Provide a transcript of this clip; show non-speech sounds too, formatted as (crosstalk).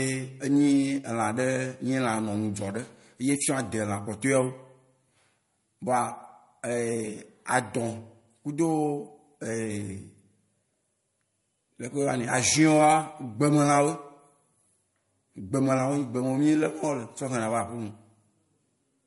enyi elã ɖe, enyi lã nɔ nudzɔ ɖe eye fiɔ ade elã kpɔ tɔe wó. Vɔa, (hesitation) adɔn kudo (hesitation) ɖeke wó yɔa ne, azui wóa, gbe me lã woe. Gbe me lã woe, gbe me mí le na wó le tsɔ gbɔna va na aƒe me.